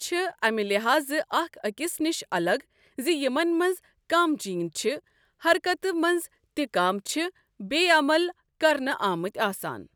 چھےٚ اَمہِ لحاظہٕ اَکھ أکِس نِش اَلگ زِ یِمن منٛز کم جیٖن چھِ حرکَتہِ منٛز تہٕ کم چھِ بےٚ عمل کرنہٕ آمٕتۍ آسان۔